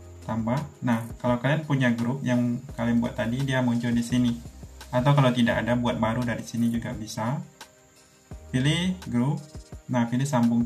Tambah. Nah, kalau kalian punya grup yang kalian buat tadi, dia muncul di sini. Atau kalau tidak ada, buat baru dari sini juga bisa. Pilih grup. Nah, pilih sambungkan